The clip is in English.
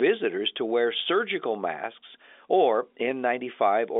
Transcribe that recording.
visitors to wear surgical masks or N95